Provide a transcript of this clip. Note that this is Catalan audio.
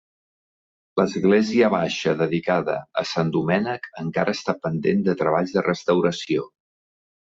L'Església Baixa dedicada a Sant Domènec encara està pendent de treballs de restauració.